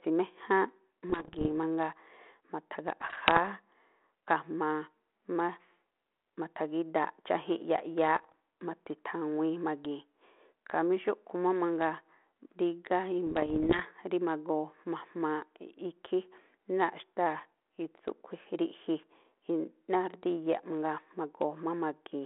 thatsi̱méjáánꞌ ma̱gi̱i̱n mangaa. Ma̱tha̱gaꞌjáá ga̱jma̱a má, ma̱tha̱gída̱aꞌ cháji̱nꞌ yaꞌyááꞌ ma̱tsi̱thaŋuíí ma̱gi̱i̱n. Khamí xúꞌkhui̱ má mangaa, rígá i̱mba̱ iná rí ma̱goo ma̱jmaaꞌ ikhí, náa̱ꞌ xtáa̱ i tsúꞌkhui̱ ri̱ꞌji̱, iná rdíyaꞌ mangaa, ma̱goo má ma̱giin